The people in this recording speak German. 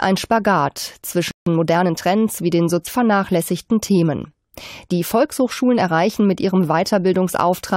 ein Spagat zwischen modernen Trends wie den sozialen vernachlässigten Themen. Die Volkshochschulen erreichen mit ihrem Weiterbildungsauftrag